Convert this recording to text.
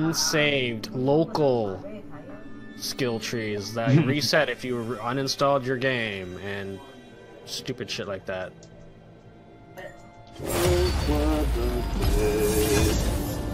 unsaved local skill trees that reset if you uninstalled your game and stupid shit like that.